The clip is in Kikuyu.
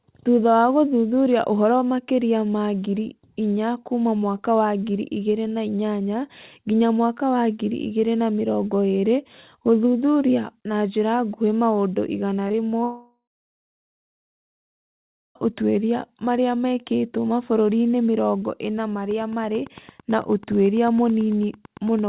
Thutha wa gũthuthuria ũhoro makĩria ma ngiri inya kuuma mwaka wa ngiri igĩrĩ na inyanya nginya mwaka wa ngiri igĩrĩ na mĩrongo ĩĩrĩ, gũthuthuria na njĩra nguhĩ maũndũ igana rĩmwe ũtuĩria marĩa mekĩtwo mabũrũri-inĩ mĩrongo ĩna marĩa marĩ na ũtuĩria mũnini mũno wa